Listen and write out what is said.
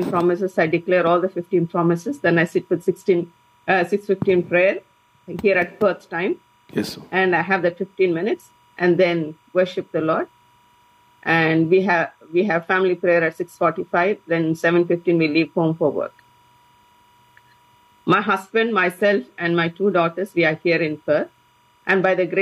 promises. I declare all the 15 promises. Then I sit with 16, uh, 15 prayer here at Perth time. Yes, sir. And I have the 15 minutes and then worship the Lord. And we have we have family prayer at 6:45. Then 7:15 we leave home for work. My husband, myself, and my two daughters we are here in Perth. And by the